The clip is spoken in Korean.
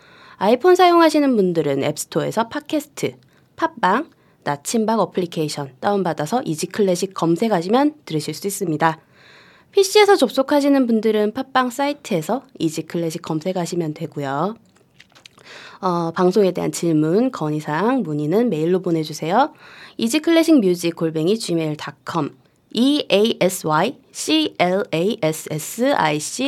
아이폰 사용하시는 분들은 앱스토어에서 팟캐스트, 팟빵, 나침박 어플리케이션 다운받아서 이지 클래식 검색하시면 들으실 수 있습니다. PC에서 접속하시는 분들은 팟빵 사이트에서 이지 클래식 검색하시면 되고요. 어, 방송에 대한 질문, 건의사항, 문의는 메일로 보내주세요. 이지클래식뮤직골뱅이 gmail.com e a s y c l a s s i c